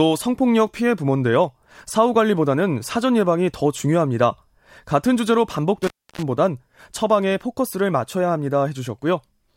성폭력 피해 부모인데요. 사후관리보다는 사전 예방이 더 중요합니다. 같은 주제로 반복되는 토론보단 처방에 포커스를 맞춰야 합니다 해주셨고요.